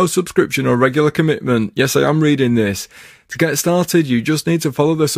subscription or regular commitment. Yes, I am reading this. To get started, you just need to follow the